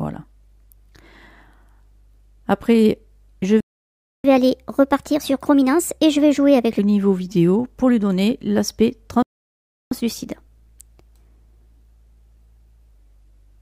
Voilà. Après, je vais aller repartir sur Chrominance et je vais jouer avec le niveau vidéo pour lui donner l'aspect translucide.